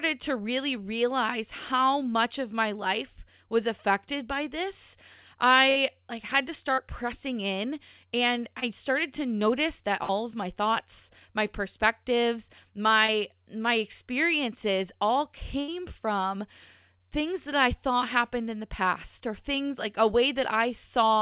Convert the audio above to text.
to really realize how much of my life was affected by this, I like had to start pressing in and I started to notice that all of my thoughts, my perspectives, my my experiences all came from things that I thought happened in the past or things like a way that I saw